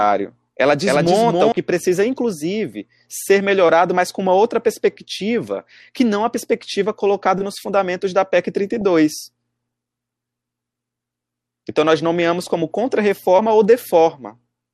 ela desmonta o que precisa, inclusive, ser melhorado, mas com uma outra perspectiva, que não a perspectiva colocada nos fundamentos da PEC 32. Então, nós nomeamos como contra-reforma ou deforma,